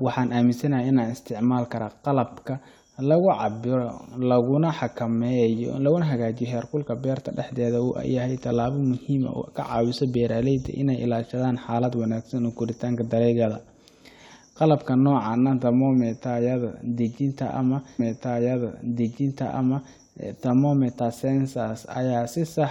waxaan aaminsanahay in aan isticmaalno qalab lagu cabbiro, lagu xakameeyo, laguna hagaajiyo heerkulka beerta dhexdeeda. Waa tallaabo muhiim ah oo ka caawisa beeraleyda in ay ilaashadaan xaalad wanaagsan oo koritaanka dalagyada. Qalabka noocan ah sida thermometer ama thermometer sensors ayaa si sax